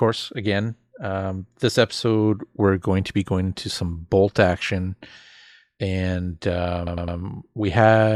course. Again, um, this episode we're going to be going into some bolt action. And um, we had